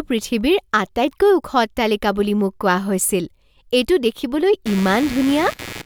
পৃথিৱীৰ আটাইতকৈ ওখ অট্টালিকা বুলি মোক কোৱা হৈছিল। এইটো দেখিবলৈ ইমান ধুনীয়া!